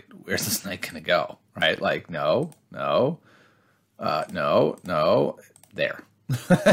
Where's this knight gonna go? Right? Like no, no, uh, no, no. There.